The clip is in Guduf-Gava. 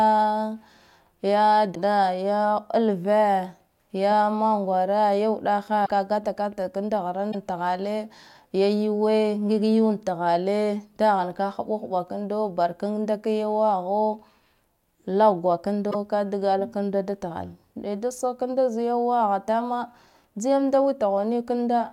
ya ya da gna ya aire ya mangmare ya uɗa ha ka gata gata kanda haranta thale ya yuwe ngiga yuwe thale daham ka hɓuba kanda bara kanda kiyi waha lagwa kanda ka dgak kando da thale, de daso kanda zi yi waho jiyam da witho nikando